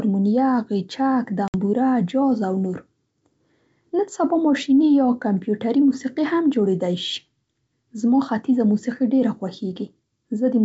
هارمونیه، غیچک، دمبوره، جاز او نور. نن سبا ماشیني یا کمپیوټري موسیقي هم جوړېدای شي. زما ختیځه موسیقي ډېره خوښېږي. زه د